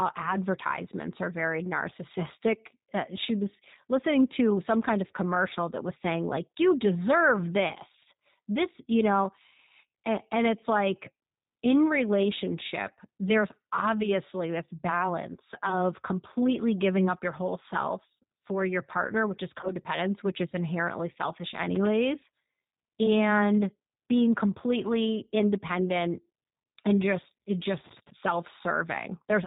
how advertisements are very narcissistic. Uh, she was listening to some kind of commercial that was saying like you deserve this. This, you know, and, and it's like in relationship, there's obviously this balance of completely giving up your whole self for your partner, which is codependence, which is inherently selfish, anyways, mm-hmm. and being completely independent and just just self-serving. There's